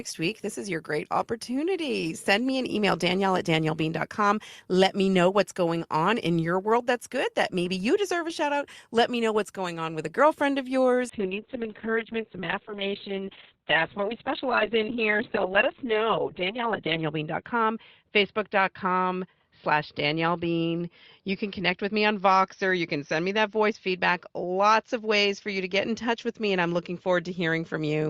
next week, this is your great opportunity. Send me an email, Danielle at daniellebean.com. Let me know what's going on in your world that's good, that maybe you deserve a shout out. Let me know what's going on with a girlfriend of yours who needs some encouragement, some affirmation, that's what we specialize in here. So let us know. Danielle at daniellebean.com, facebook.com slash Danielle Bean. You can connect with me on Voxer. You can send me that voice feedback. Lots of ways for you to get in touch with me, and I'm looking forward to hearing from you.